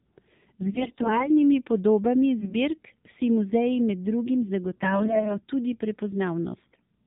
Z virtualnimi podobami zbirk si muzeji med drugim zagotavljajo tudi prepoznavnost.